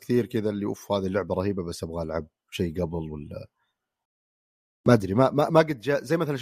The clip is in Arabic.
كثير كذا اللي اوف هذه اللعبه رهيبه بس ابغى العب شيء قبل ولا ما ادري ما ما, ما قد جاء زي مثلا